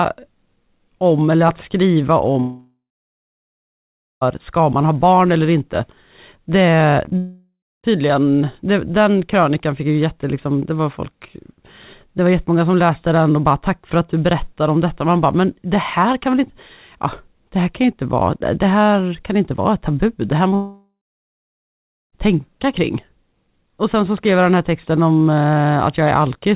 om eller att skriva om ska man ha barn eller inte? Det, det tydligen, det, den krönikan fick ju jätte, liksom, det var folk, det var jättemånga som läste den och bara tack för att du berättar om detta. Man bara, men det här kan väl inte, ja, det här kan inte vara, det här kan inte vara ett tabu, det här måste tänka kring. Och sen så skrev jag den här texten om eh, att jag är alkis